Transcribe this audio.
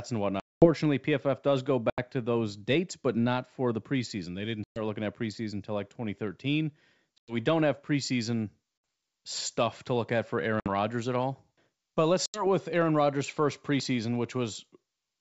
and whatnot. Unfortunately, PFF does go back to those dates, but not for the preseason. They didn't looking at preseason until like 2013, we don't have preseason stuff to look at for Aaron Rodgers at all. But let's with Aaron Rodgers' first preseason, which was